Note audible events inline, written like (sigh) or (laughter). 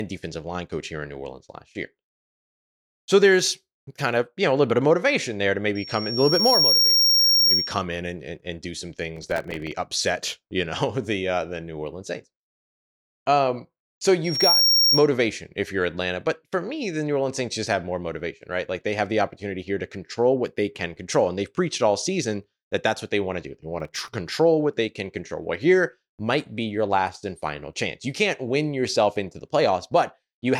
defensive line coach here in New Orleans last year. So there's kind of, you know, a little bit of motivation there to maybe come in, a little bit more motivation there to maybe come in and, and, and do some things that maybe upset, you know, (laughs) the, uh, the New Orleans Saints. Um, so you've got motivation if you're Atlanta. But for me, the New Orleans Saints just have more motivation, right? Like they have the opportunity here to control what they can control. And they've preached all season that that's what they want to do. They want to tr- control what they can control. Well, here might be your last and final chance. You can't win yourself into the playoffs, but you